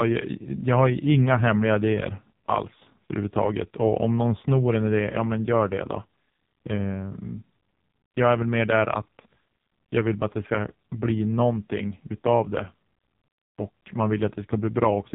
ju, jag har ju inga hemliga idéer alls överhuvudtaget. Och om någon snor en idé, ja men gör det då. Ehm, jag är väl mer där att jag vill bara att det ska bli någonting utav det. Och man vill att det ska bli bra också,